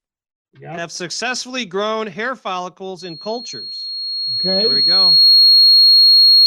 yep. have successfully grown hair follicles in cultures. Okay. There we go.